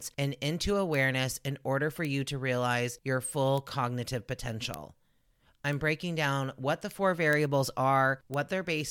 and into awareness in order for you to realize your full cognitive potential. I'm breaking down what the four variables are, what they're based